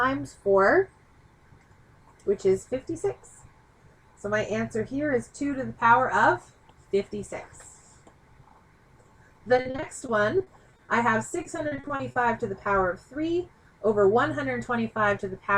times 4, which is 56. So my answer here is 2 to the power of 56. The next one, I have 625 to the power of 3 over 125 to the power